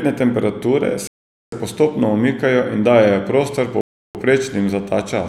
temperature se postopno umikajo in dajejo prostor povprečnim za ta